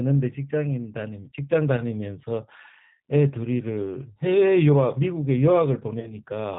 되는데 직장인 다니 직장 다니면서 애 둘이를 해외 유학 미국에 유학을 보내니까